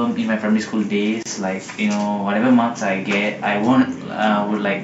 in my primary school days like you know whatever marks I get I won't I will like